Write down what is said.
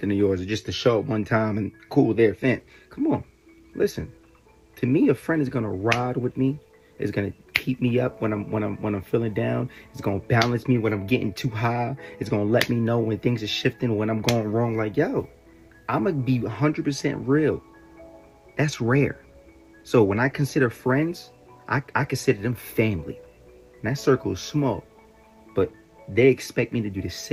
of yours or just to show up one time and cool their fan. Come on, listen. To me, a friend is gonna ride with me. Is gonna keep me up when I'm when I'm when I'm feeling down. It's gonna balance me when I'm getting too high. It's gonna let me know when things are shifting, when I'm going wrong. Like yo, I'm gonna be 100% real. That's rare. So when I consider friends, I, I consider them family. And that circle is small, but they expect me to do the same